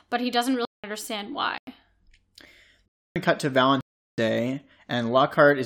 but he doesn't really understand why. we cut to Valentine's Day, and Lockhart